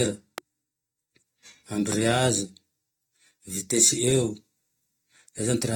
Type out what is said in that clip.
ambreazy, vitesy eo, zay zane ty